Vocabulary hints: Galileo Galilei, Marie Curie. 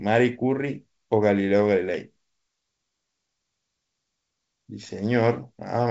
Marie Curie o Galileo Galilei. Sí, señor. Ah,